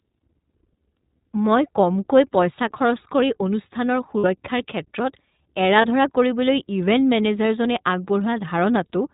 মই কমকৈ পইচা খৰচ কৰি অনুষ্ঠানৰ সুৰক্ষাৰ ক্ষেত্ৰত এৰা ধৰা কৰিবলৈ ইভেণ্ট মেনেজাৰজনে আগবঢ়োৱা ধাৰণাটো